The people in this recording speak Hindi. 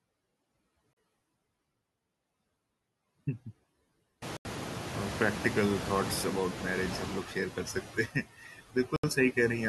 और प्रैक्टिकल थॉट्स अबाउट मैरिज हम लोग शेयर कर सकते हैं बिल्कुल सही कह रही हैं